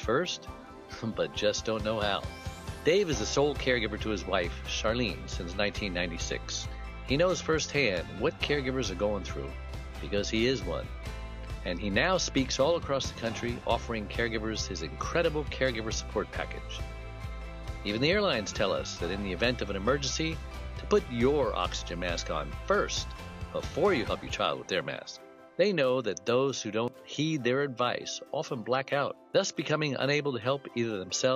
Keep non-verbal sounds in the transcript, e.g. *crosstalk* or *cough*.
first, *laughs* but just don't know how. Dave is the sole caregiver to his wife, Charlene, since 1996. He knows firsthand what caregivers are going through because he is one and he now speaks all across the country, offering caregivers his incredible caregiver support package. Even the airlines tell us that in the event of an emergency, to put your oxygen mask on first before you help your child with their mask. They know that those who don't heed their advice often black out, thus becoming unable to help either themselves